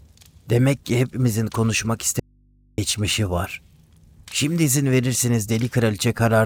demek ki hepimizin konuşmak istemediği geçmişi var. Şimdi izin verirseniz deli kraliçe kararını